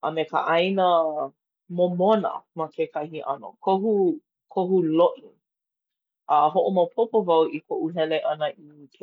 a me ka ʻāina momona ma kekahi ʻano, kohu kohu loʻi. A hoʻomaopopo wau i koʻu hele ʻana i